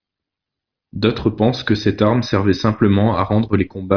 D’autres pensent que cette arme servait simplement à rendre les combats